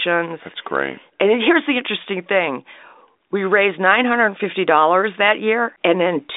donations. That's great. And here's the interesting thing we raised $950 that year. And in